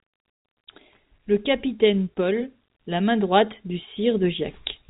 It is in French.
=Le Capitaine Paul= (La main droite du Sire de Giac).